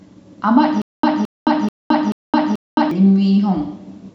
Ahmad Lim Yew Hock